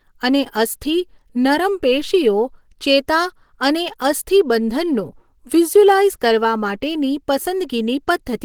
અને અસ્થિ, નરમ પેશીઓ, ચેતા અને અસ્થિબંધનનું વિઝ્યુઅલાઈઝ કરવા માટેની પસંદગીની પદ્ધતિ